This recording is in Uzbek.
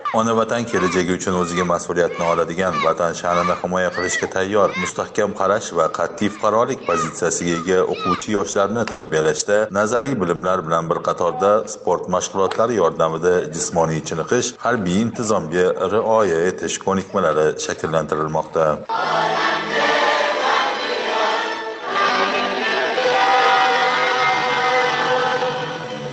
ona vatan kelajagi uchun o'ziga mas'uliyatni oladigan vatan sha'nini himoya qilishga tayyor mustahkam qarash va qat'iy fuqarolik pozitsiyasiga ega o'quvchi yoshlarni tarbiyalashda nazariy bilimlar bilan bir qatorda sport mashg'ulotlari yordamida jismoniy chiniqish harbiy intizomga rioya etish ko'nikmalari shakllantirilmoqda